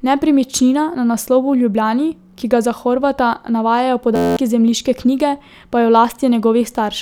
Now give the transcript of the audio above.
Nepremičnina na naslovu v Ljubljani, ki ga za Horvata navajajo podatki zemljiške knjige, pa je v lasti njegovih staršev.